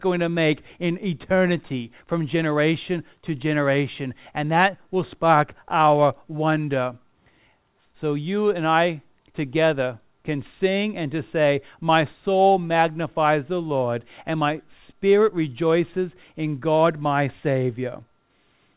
going to make in eternity from generation to generation. And that will spark our wonder. So you and I together can sing and to say, My soul magnifies the Lord, and my spirit rejoices in God my Savior.